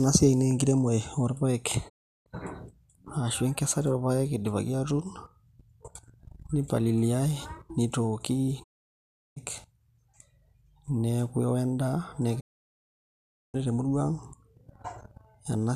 ena siai naa enkiremore orpaek arashu enkesare orpaek idipaki atuun nipaliliai nitooki neeku eeo endaa nekesuni, ore temuria ang' ena